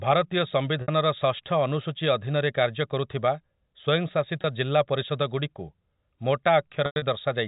ଭାରତୀୟ ସମ୍ବିଧାନର ଷଷ୍ଠ ଅନୁସୂଚୀ ଅଧୀନରେ କାର୍ଯ୍ୟ କରୁଥିବା ସ୍ୱୟଂଶାସିତ ଜିଲ୍ଲା ପରିଷଦଗୁଡ଼ିକୁ ମୋଟା ଅକ୍ଷରରେ ଦର୍ଶାଯାଇଛି